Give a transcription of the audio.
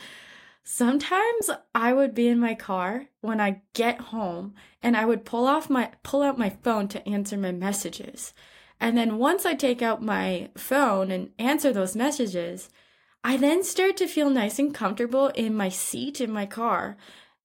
sometimes I would be in my car when I get home and I would pull off my pull out my phone to answer my messages. And then once I take out my phone and answer those messages, I then start to feel nice and comfortable in my seat in my car.